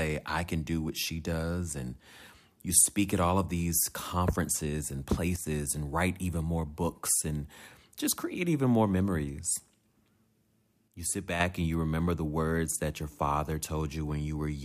say, I can do what she does. And you speak at all of these conferences and places and write even more books and just create even more memories. You sit back and you remember the words that your father told you when you were